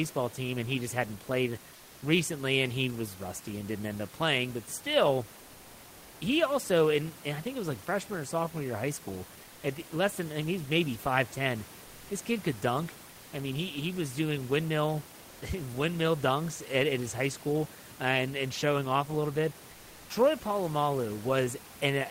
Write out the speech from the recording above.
baseball team and he just hadn't played recently and he was rusty and didn't end up playing. But still, he also, and, and I think it was like freshman or sophomore year of high school, at the, less than, I mean, he's maybe 5'10. This kid could dunk I mean, he he was doing windmill windmill dunks at, at his high school and and showing off a little bit. Troy Polamalu was an,